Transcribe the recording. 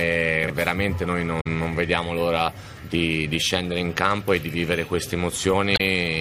e veramente noi non, non vediamo l'ora di, di scendere in campo e di vivere queste emozioni